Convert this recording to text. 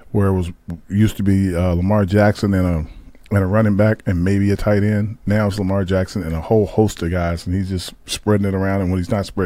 where it was used to be uh, Lamar Jackson and a and a running back and maybe a tight end. Now it's Lamar Jackson and a whole host of guys, and he's just spreading it around. And when he's not spreading